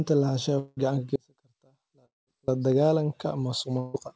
lahaanshaha gacan ka la dagaallanka musuqmaasuqa.